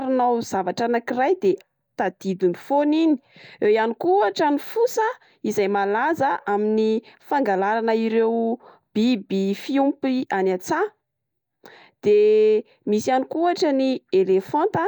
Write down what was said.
zavatra anak'iray de tadidiny foana iny, eo ihany koa ohatra ny fosa izay malaza amin'ny fangalarana ireo biby fihompy any antsaha de misy ihany koa ohatra ny elefanta